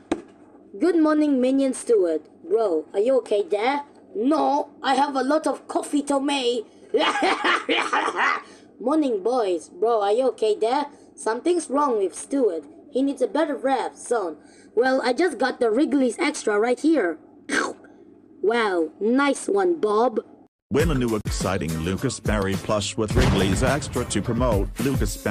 morning, Minion Stuart. Bro, are you okay there? No, I have a lot of coffee to me. morning, boys. Bro, are you okay there? Something's wrong with Stuart. He needs a better rep, son. Well, I just got the Wrigley's Extra right here. wow, nice one, Bob. Win a new exciting Lucas Berry plush with Wrigley's Extra to promote Lucas